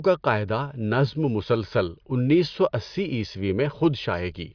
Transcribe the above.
کا قاعدہ نظم مسلسل انیس سو اسّی عیسوی میں خود شائع کی۔